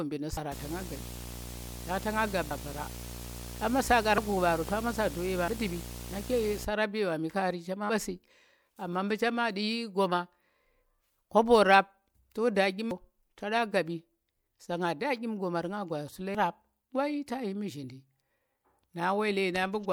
Gombe nu̱ sara ta na gaɓi, yang ta nga gab vara ta masa karago ɓaro ta masa doye mɓa mɓu ndumɓi nake sarabe wami kaari chema mba su̱ amma mbu̱ chema nɗu goma kobo rap to da ɗyin to nda gabɓ za nga da ɗyim gomar nga gwa sule rap wao ta yi mu̱zhindi na woi ledang mu